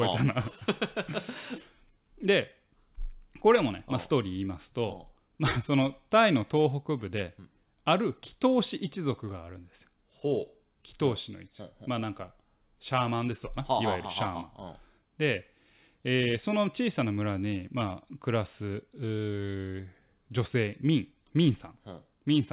えたな でこれもね、まあ、ストーリー言いますと、まあ、そのタイの東北部で、ある祈祷師一族があるんですよ。ほう祈祷師の一族、まあなんかシャーマンですわな、いわゆるシャーマン。で、えー、その小さな村に、まあ、暮らす女性民ミンさん、うん、ミンさ